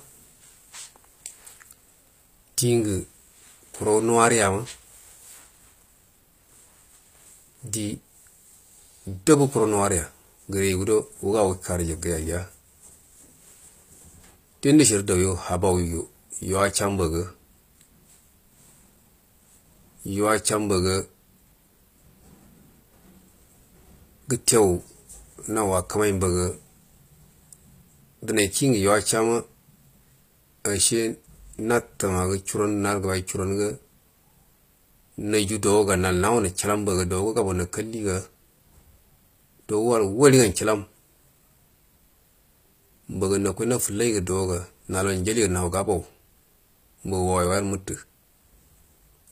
dingə kurau nuwarugama di dabu kirau nuwaruya gəre yugudo waga wufaru jikəya ngiya dində shi rə dauyu habau yu-yuwasha mbaga yuwasha mbaga gətteu nau akəmai mbaga udənai ki ngə yawachama ashe natumagu shoran narəgəbai churanga naju doga mal naunnu chijan haga dogo gabau nakalliga do wall warigau chilm mbaga nakoi nafullaigga doga nalau njoliga na gabau mbaga wawai wanə wuttu